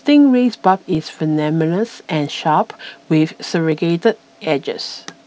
stingray's barb is venomous and sharp with serragated edges